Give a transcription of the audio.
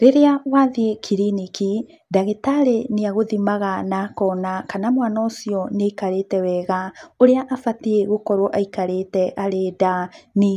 Rĩrĩa wathiĩ kiriniki, ndagĩtarĩ nĩagũthimaga na akona kana mwana ũcio nĩaikarĩte wega, ũrĩa abatiĩ gũkorũo aikarĩte arĩ nda.